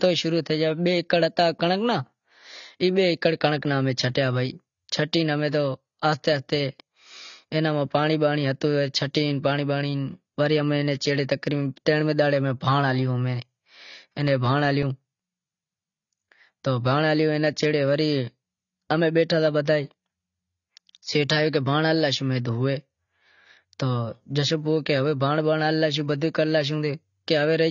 تو شروع تھے گیا کنڑنک ناں، ای چھٹی آہستے آہستے پانڑی بانڑی بھری پسے ترن دہاڑے بھانڑ ہالیو اینے بھانڑ ہالیو اینا چھیڑے امیں بیٹھا ہتا بدہا ئے سیٹھ کیدہو بھانڑ ہنڑی لاشو؟ یں کیدہو ہوئے، بھانڑ بانڑ ہنڑے لاشوں بدہو ئی کرے لاشوں سے ہوے